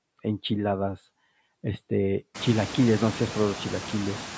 enchiladas, este, chilaquiles, no seas pro has chilaquiles.